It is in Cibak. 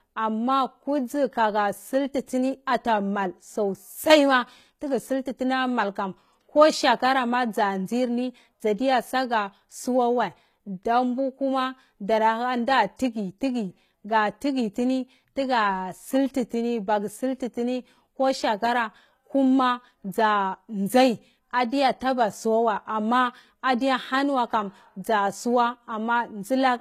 ama kudzi kaga sultuntini ata mal sosoai ma togu sultitini sosai ma ko shekora ma nza njir ni zda diga saga suwa wai danɓu kuma dora hapiri nda tigi tigi ga tigi tini tuya sultitini tini ko shekara kuma nza nzai adziya ta aga subwa wa ama adiya hani wu kam dza suwa